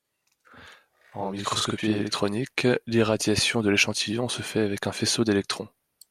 En microscopie électronique l'irradiation de l'échantillon se fait avec un faisceau d'électrons.